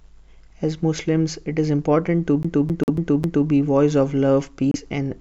as Muslims IT is important to be voice of love peace and